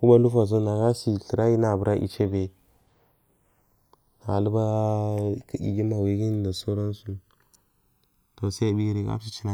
ku balu faso nagu asi lur ayi duga burayi cebi aluba yimawiguyi abanso du sai viyi sai gacu cu na